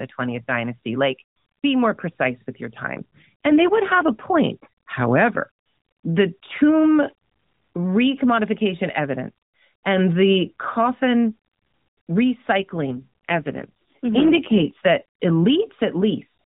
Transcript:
the 20th dynasty. Like, be more precise with your times. And they would have a point. However, the tomb recommodification evidence and the coffin recycling evidence mm-hmm. indicates that elites at least